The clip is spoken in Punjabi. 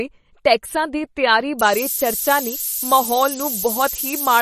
ਟੈਕਸਾਂ ਦੀ ਤਿਆਰੀ ਬਾਰੇ ਚਰਚਾ ਨੇ ਮਾਹੌਲ ਨੂੰ ਬਹੁਤ ਹੀ ਮਾੜਾ